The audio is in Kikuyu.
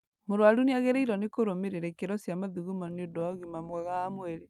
Mũrwaru nĩagĩrĩirwo nĩ kũrũmĩrĩra ikĩro cia mathugumo nĩũndu wa ũgima mwega wa mwĩrĩ